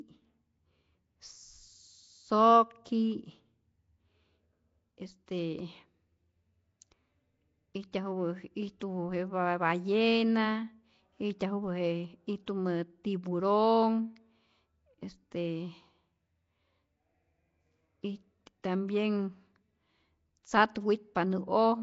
soki', este ijtyajupä ijtumä je ba ballena, ijtyajupä je ijtumä tiburón, este ij tambien tzat witpa nä'ojmä,